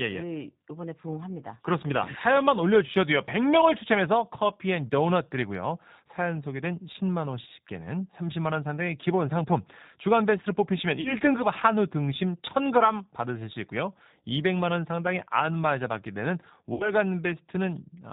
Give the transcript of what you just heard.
예. 우리 이번에 부흥합니다. 그렇습니다. 사연만 올려주셔도요. 100명을 추첨해서 커피 앤 도넛 드리고요. 사연 소개된 신만호 씨께는 30만 원 상당의 기본 상품, 주간 베스트로 뽑히시면 1등급 한우 등심 1000g 받으실 수 있고요. 200만 원 상당의 안마의자 받게 되는 월간 베스트는 아,